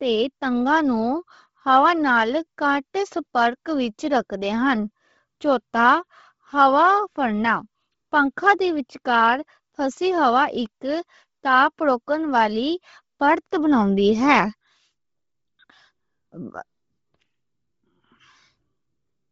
تے ٹنگاں نوں ہوا نال کاٹ سپرک وچ رکھ دے ہن۔ چوتھا، ہوا پھَرنا، پنکھاں دے وچکار پَسی ہوئی ہوا ایک تاپ روکّن والی پرت بنوںدی ہے۔